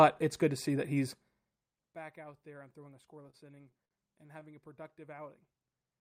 it's good to see that he's back out there and throwing a scoreless inning and having a productive outing.